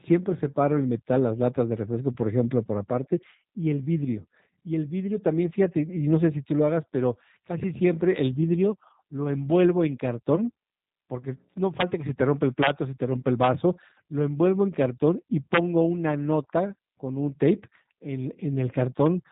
siempre separo el metal, las latas de refresco, por ejemplo, por aparte, y el vidrio. Y el vidrio también, fíjate, y no sé si tú lo hagas, pero casi siempre el vidrio lo envuelvo en cartón porque no falta que se te rompe el plato, se te rompe el vaso, lo envuelvo en cartón y pongo una nota con un tape en, en el cartón